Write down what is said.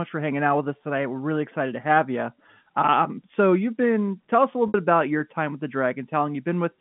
much for hanging out with us tonight. We're really excited to have you. Um, so you've been tell us a little bit about your time with the Dragons, how long you've been with